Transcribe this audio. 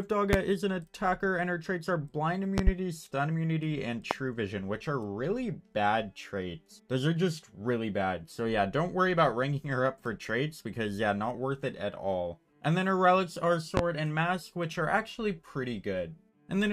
Daga is an attacker and her traits are blind immunity, stun immunity, and true vision, which are really bad traits. Those are just really bad. So yeah, don't worry about ranking her up for traits because yeah, not worth it at all. And then her relics are sword and mask, which are actually pretty good. And then